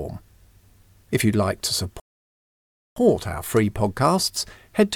If you'd like to support our free podcasts, head